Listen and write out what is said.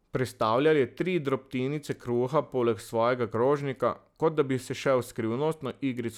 Prestavljal je tri drobtinice kruha poleg svojega krožnika, kot da bi se šel skrivnostno igrico